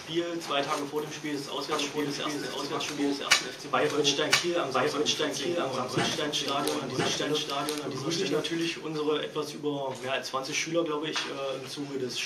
Spiel, zwei Tage vor dem Spiel, das Auswärtsspiel des ersten FC Magdeburg bei Holstein Kiel am Samstag um 14 Uhr im Holsteinstadion. An dieser Stelle begrüße ich natürlich unsere etwas über mehr als 20 Schüler, glaube ich, äh, im Zuge des